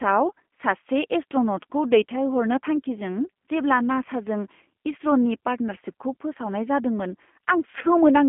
सासे एस्ट्र'न'टखौ दैथायहरनो थांखिजों जेब्ला नासाजों इसर'नि पार्टनारशिपखौ फोसावनाय जादोंमोन आं सोमोनांदोंमोन!